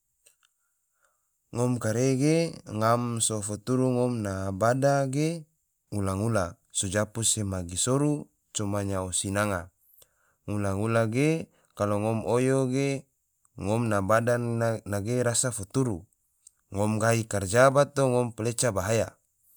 Ngom kare ge ngam so foturu ngom na bada ge ngula-ngula, so japu se magi soru coma nyao sinanga. ngula-ngula ge kalo ngom oyo ge ngom na bada nage rasa futuru, ngom gahi karja bato ngom pleca bahaya